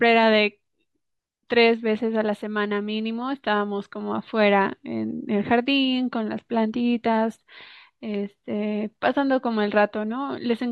era de tres veces a la semana mínimo, estábamos como afuera en el jardín con las plantitas este, pasando como el rato, ¿no? Les